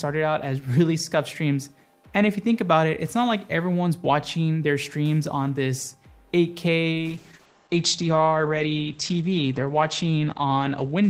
started out as really scuff streams. And if you think about it, it's not like everyone's watching their streams on this 8K HDR ready TV. They're watching on a window,